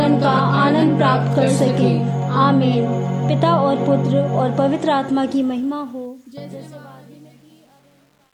का आनंद प्राप्त कर सके आमीन पिता और पुत्र और पवित्र आत्मा की महिमा हो जैसे वादी में थी अब इनकार